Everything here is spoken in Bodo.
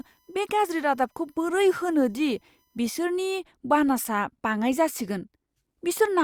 बे गाज्रि रादाबखौ बोरै होनो दि बिसोरनि बानसआ बाङाइ जासिगोन? बिसोर